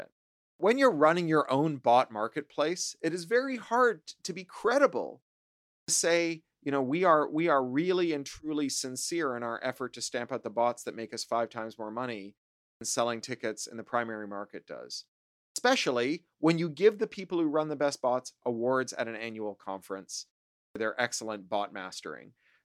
when you're running your own bot marketplace, it is very hard to be credible say, you know, we are we are really and truly sincere in our effort to stamp out the bots that make us five times more money than selling tickets in the primary market does. Especially when you give the people who run the best bots awards at an annual conference for their excellent bot mastering.